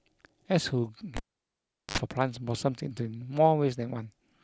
as for plants blossomed to more ways than one